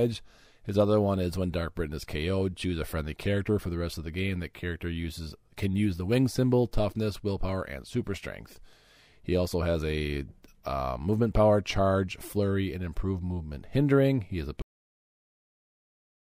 His other one is when Dark Britain is KO'd, choose a friendly character for the rest of the game. That character uses can use the wing symbol, toughness, willpower, and super strength. He also has a uh, movement power, charge, flurry, and improved movement hindering. He is a boot